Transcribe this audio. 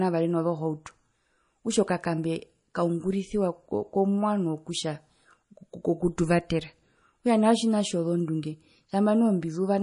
vari nozo hauto okutja okakambe kaungurisiwa ko komwano wokutuvatera okutja nao tjina tjozondunge haamba noho mbizuva